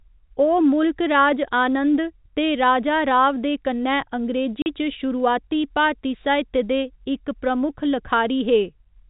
ओह् मुल्क राज आनंद ते राजा राव दे कन्नै अंग्रेजी च शुरुआती भारती साहित्य दे इक प्रमुख लखारी हे।